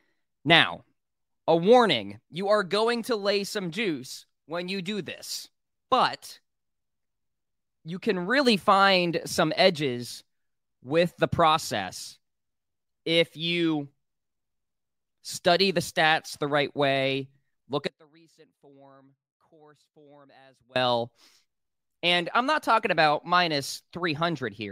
Now, a warning you are going to lay some juice when you do this, but you can really find some edges with the process if you study the stats the right way, look well. And I'm not talking about minus 300 here,